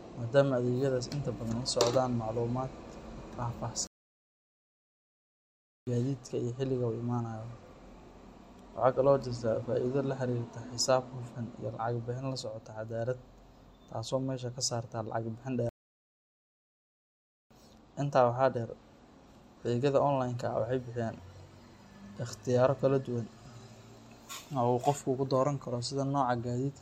maadaama adeegyadaas inta badan la socdaan macluumaad faahfaahsan gaadiidka, iyo xilliga uu imaanayo. Waxa kale oo jirta faa’iido la xiriirta xisaab hufan iyo lacag bixin la socota caddaalad, taas oo meesha ka saarta lacag bixin dheeraad Intaa waxaa dheer, adeegyada online-ka ah waxay bixiyaan ikhtiyaarro kala duwan oo uu qofku ka dooran karo sida nooca gaadiidka,